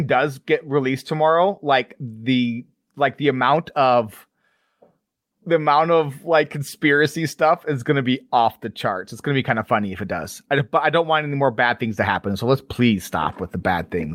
does get released tomorrow, like the like the amount of the amount of like conspiracy stuff is going to be off the charts. It's going to be kind of funny if it does. I, but I don't want any more bad things to happen. So let's please stop with the bad things.